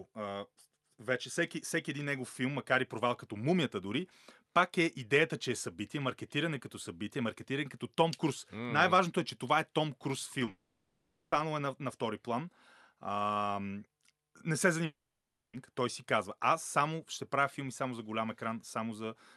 вече всеки, всеки един негов филм, макар и провал като мумията дори, пак е идеята, че е събитие, маркетиране като събитие, маркетиране като Том Круз. Mm. Най-важното е, че това е Том Круз филм. останало е на, на втори план. А, не се занимава стриминг. Той си казва, аз само ще правя филми само за голям екран, само за